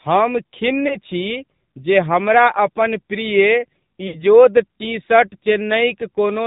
हम खिन्न छी जे हमरा अपन प्रिय इजोद टी शर्ट चेन्नइक कोनो